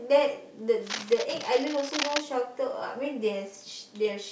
then the the egg island also no shelter uh I mean they has they have